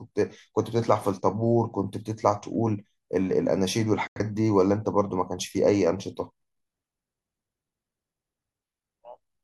كنت كنت بتطلع في الطابور كنت بتطلع تقول ال- الاناشيد والحاجات دي ولا انت برضو ما كانش في اي انشطه